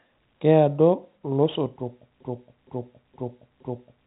Keado ilosotok